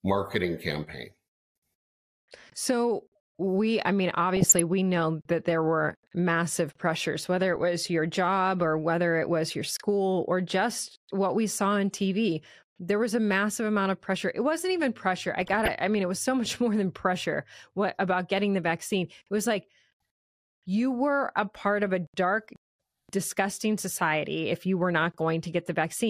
marketing campaign. So we, I mean, obviously, we know that there were massive pressures, whether it was your job or whether it was your school or just what we saw on TV. There was a massive amount of pressure. It wasn't even pressure. I got it. I mean, it was so much more than pressure. What about getting the vaccine? It was like you were a part of a dark, disgusting society if you were not going to get the vaccine.